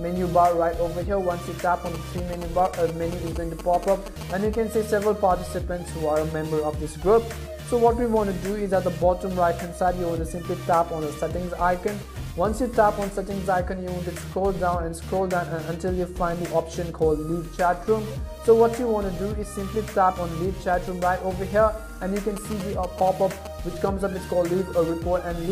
menu bar right over here. Once you tap on the three menu bar, a menu is going to pop up and you can see several participants who are a member of this group. So what we want to do is at the bottom right hand side you want to simply tap on the settings icon. Once you tap on settings icon you want to scroll down and scroll down uh, until you find the option called leave chat room. So what you want to do is simply tap on leave chat room right over here and you can see the uh, pop-up which comes up it's called leave a uh, report and